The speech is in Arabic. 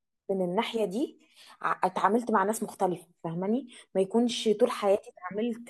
من الناحية دي ع- اتعاملت مع ناس مختلفة فاهماني ما يكونش طول حياتي اتعاملت